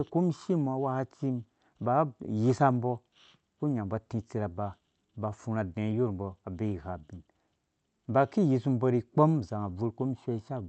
mum baka yisa mbɔ ku nya mbɔ ti. tsɛr aba. ba adɛ̃ ni yorh mbɔ abee gha bikpɔm ba ki yisun mbɔ ni kpɔm uzang abvur ko mum shɔi ishaa